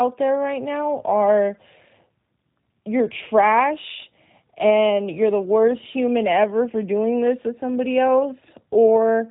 out there right now are you're trash and you're the worst human ever for doing this to somebody else or